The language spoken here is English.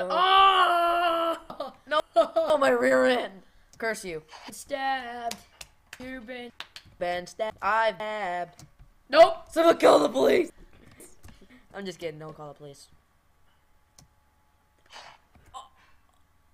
Oh! Ah! no, my rear end. Curse you. You've been stabbed. I've been stabbed. Nope. Someone call the police. I'm just kidding. Don't call the police. Oh.